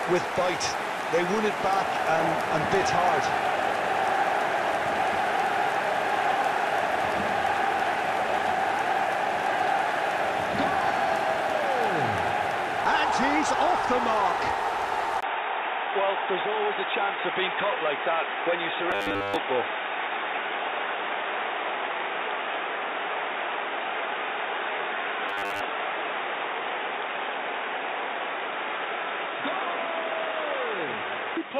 with bite. They won it back and, and bit hard. Goal! And he's off the mark. Well, there's always a chance of being caught like that when you surrender the football.